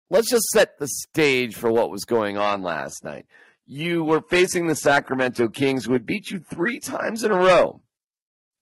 let's just set the stage for what was going on last night. You were facing the Sacramento Kings, who had beat you three times in a row.